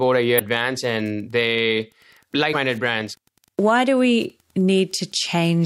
board a year advance and they like-minded brands why do we need to change